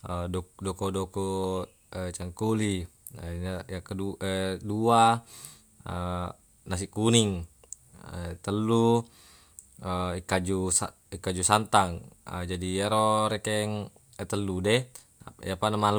dok- doko-doko cangkuli na- yang kedu- dua nasi kuning tellu ikkaju sa- ikkaju santang na jadi ero rekeng tellu de yepa